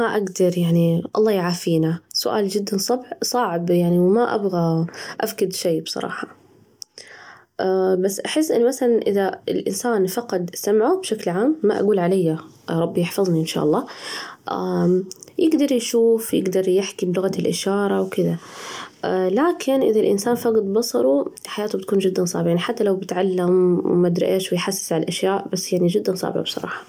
ما أجدر يعني الله يعافينا، سؤال جداً صعب يعني وما أبغى أفقد شيء بصراحة، بس أحس إنه مثلاً إذا الإنسان فقد سمعه بشكل عام، ما أجول علي ربي يحفظني إن شاء الله، يجدر يشوف ويجدر يتواصل بلغة الإشارة وكده، لكن إذا الإنسان فجد بصره، حياته بتكون جداً صعبة، يعني حتى لو بتعلم وما أدري إيش ويحسس على الأشياء، بس يعني جداً صعبة بصراحة.